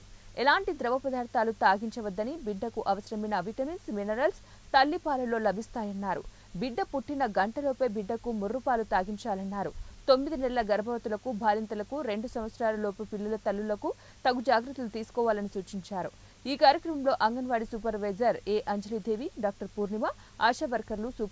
ఎలాంటి ద్రవ పదార్థాలు తాగించవద్దని బిడ్డకు అవసరమైన విటమిన్స్ మినరల్స్ తల్లిపాలలో లభిస్తాయన్నారు బిడ్డ పుట్టిన గంటలోపే బిడ్డకు ముర్రుపాలు తాగించాలన్నారు తొమ్మిది నెలల గర్భవతులకు బాలింతలకు రెండు సంవత్సరాల లోపు పిల్లల తల్లులకు తగు జాగ్రత్తలు తీసుకోవాలని సూచించారు ఈ కార్యక్రమంలో anganwadi supervisor A Anjalidevi doctor Purnima ASHA వర్కర్లు